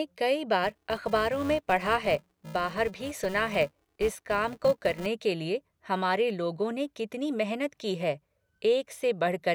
कई बार अखबारों में पढ़ा है, बाहर भी सुना है, इस काम को करने के लिए हमारे लोगों ने कितनी मेहनत की है, एक से बढ़कर